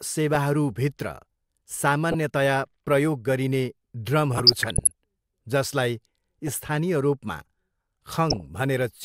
सेवाहरूभित्र सामान्यतया प्रयोग गरिने ड्रमहरू छन् जसलाई स्थानीय रूपमा, खङ भनेर